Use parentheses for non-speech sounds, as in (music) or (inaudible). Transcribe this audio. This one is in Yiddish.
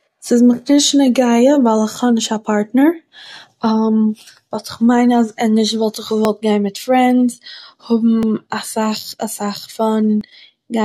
ס'איז מיך נישט נוגע, ווייל איך האב נישט א פארטנער (hesitation) וואלט איך מיין אז נישט וואלט איך געוואלט גיין מיט פרענדס, האבן אסאך אסאך פאן, גיין